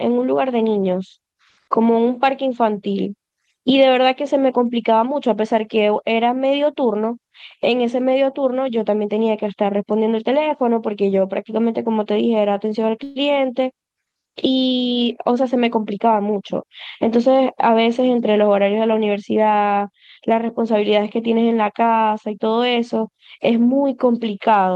en un lugar de niños, como un parque infantil. Y de verdad que se me complicaba mucho, a pesar que era medio turno. En ese medio turno yo también tenía que estar respondiendo el teléfono, porque yo prácticamente, como te dije, era atención al cliente y, o sea, se me complicaba mucho. Entonces, a veces entre los horarios de la universidad, las responsabilidades que tienes en la casa y todo eso, es muy complicado